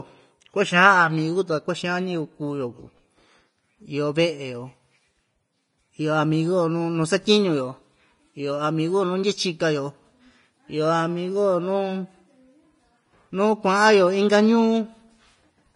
kua'a xan amigu ta kua'a xan ñɨvɨ kuu‑yo kuu iyo ve'e‑yo iyo amigu‑yo nu nusatyiñu‑yo iyo amigu‑yo nuu ndyachika‑yo iyo amigu‑yo nuu nu kua'an‑yo inka ñuu